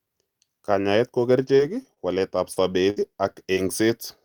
Kanyaet koo kercheek, waleet ab sobeet ak eng'seet